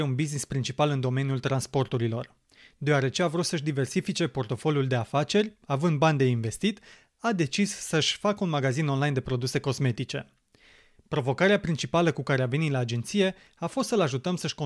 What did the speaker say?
un business principal în domeniul transporturilor. Deoarece a vrut să-și diversifice portofoliul de afaceri, având bani de investit, a decis să-și facă un magazin online de produse cosmetice. Provocarea principală cu care a venit la agenție a fost să-l ajutăm să-și